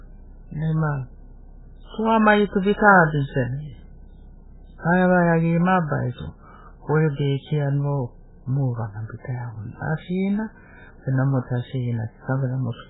nai ma tugamagi tu bita gabini sena gareva iagiri mabarari tu fore bekirani vau mogana bita iagoni asigina bena motu asigina kika bena motu